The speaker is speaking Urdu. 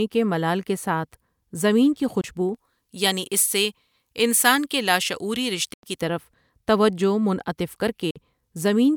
کے ملال کے ساتھ زمین کی خوشبو یعنی اس سے انسان کے لاشعور ی رشتے کی طرف توجہ منعطف کر کے زمین